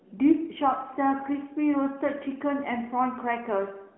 this shop sell crispy roasted chicken with prawn crackers